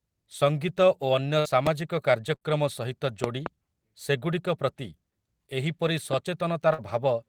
ସଂଗୀତ ଓ ଅନ୍ୟ ସାମାଜିକ କାର୍ଯ୍ୟକ୍ରମ ସହିତ ଯୋଡ଼ି ସେଗୁଡ଼ିକ ପ୍ରତି ଏହିପରି ସଚେତନତାର ଭାବ